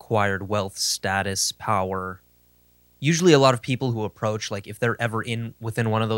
acquired wealth, status, power, usually a lot of people who approach like if they're ever in within one of those